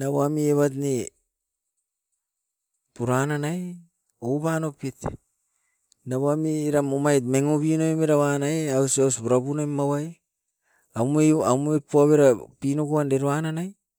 na wami evat ne puran nanai ouban oupit. Na wami eram omait mengo binoim era wan nae aus aus pura punim mawai, aumui aumuai poua avera pinokuan deroan nanai